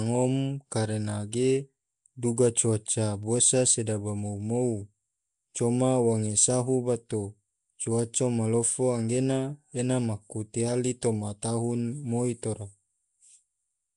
ngom karena ge duga cuaca bosa sedaba mou-mou, coma wange sahu bato cuaca malofo anggena ena maku tiali toma tahun moi tora.